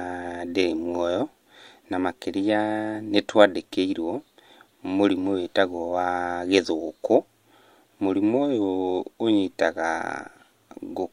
ndĩrĩ muoyo, na makĩria nĩtwandĩkĩirwo mũrimũ wĩtagwo wa gĩthũkũ. Mũrimũ ũyũ ũnyitaga